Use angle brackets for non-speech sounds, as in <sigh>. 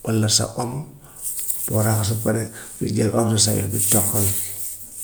walla sa omo, <noise> boo raxasoo pare nga jël odsawel bi <noise> toqal